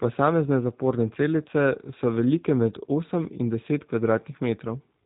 Posamezne zaporne celice so velike med osem in deset kvadratnih metrov.